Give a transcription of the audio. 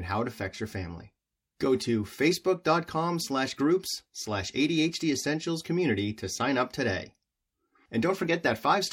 how it affects your family. Go to facebook.com slash groups slash ADHD Essentials community to sign up today. And don't forget that five